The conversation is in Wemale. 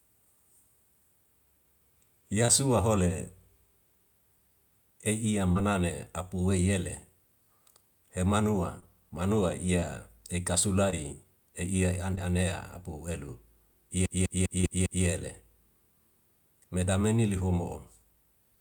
Yasua hole ei yamana le apue yele emanua, manua iya eka sulai ei iya an anea apu elu iya le meta meni lihomo.